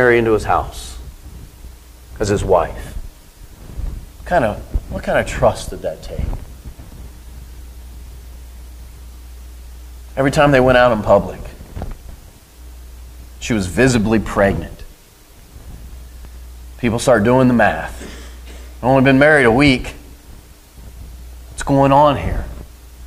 Mary into his house as his wife. What kind of, what kind of trust did that take? Every time they went out in public, she was visibly pregnant. People start doing the math. Only been married a week. What's going on here?